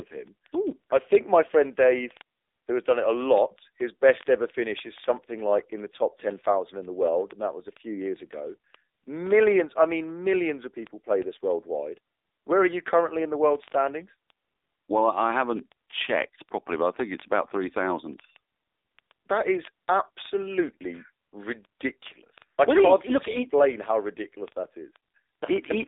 of him. Ooh. I think my friend Dave who has done it a lot. His best ever finish is something like in the top 10,000 in the world. And that was a few years ago. Millions, I mean, millions of people play this worldwide. Where are you currently in the world standings? Well, I haven't checked properly, but I think it's about 3,000th. That is absolutely ridiculous. I well, can't look, explain how ridiculous that is. It,